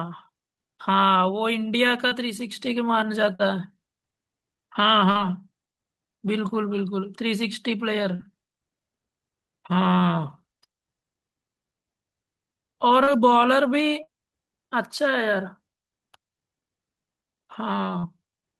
हाँ वो इंडिया का थ्री सिक्सटी के माना जाता है हाँ हाँ बिल्कुल बिल्कुल थ्री सिक्सटी प्लेयर हाँ और बॉलर भी अच्छा है यार हाँ